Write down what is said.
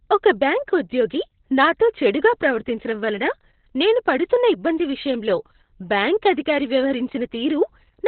ఒక బ్యాంకు ఉద్యోగి నాతో చెడుగా ప్రవర్తించడం వలన, నేను పడుతున్న ఇబ్బంది విషయంలో బ్యాంకు అధికారి వ్యవహరించిన తీరు,